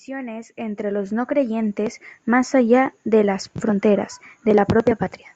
misiones entre los no-creyentes, "más allá de las fronteras" de la propia patria.